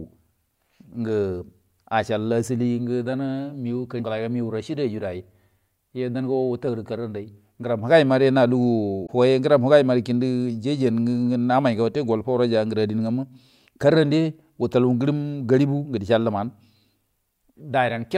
nge acal asali en mego kangan ngelai yon yu rasidan dai ye geri tai ngrim higai geri wu fodan ngrim higai mari gundu jejan ngu wol ngiri admma karande wukul bgrim karibu acal liman dairan